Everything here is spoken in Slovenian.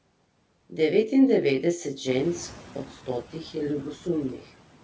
Devetindevetdeset žensk od stotih je ljubosumnih.